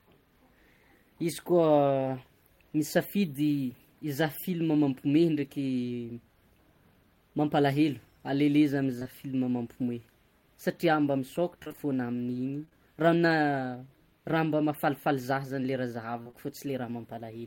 Izy koa misafidy hizaha filma mampome ndreky mampalahelo alele zah mizaha filma mampimoe satria mba misôkatra fogna amin'igny raha mba mahafalifaly zah zany le raha zahavako fa tsy le raha mampalaelo.